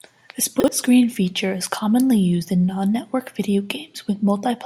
The split screen feature is commonly used in non-networked video games with multiplayer